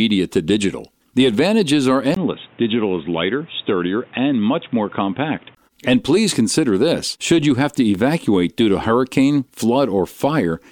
media to digital. The advantages are endless. Digital is lighter, sturdier, and much more compact. And please consider this should you have to evacuate due to hurricane, flood, or fire,